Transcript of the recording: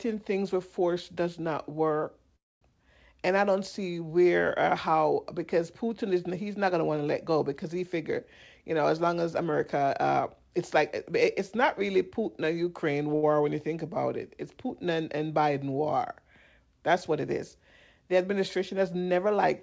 things with force does not work and I don't see where or how because Putin is he's not going to want to let go because he figured, you know, as long as America, uh, it's like it's not really Putin and Ukraine war when you think about it. It's Putin and, and Biden war. That's what it is. The administration has never liked